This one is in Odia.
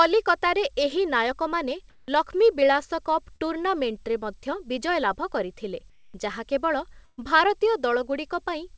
କଲିକତାରେ ଏହି ନାୟକ ମାନେ ଲକ୍ଷ୍ମୀବିଳାସ କପ୍ ଟୁର୍ଣ୍ଣାମେଣ୍ଟ୍‍‍ରେ ମଧ୍ୟ ବିଜୟ ଲାଭ କରିଥିଲେ, ଯାହା କେବଳ ଭାରତୀୟ ଦଳଗୁଡ଼ିକ ପାଇଁ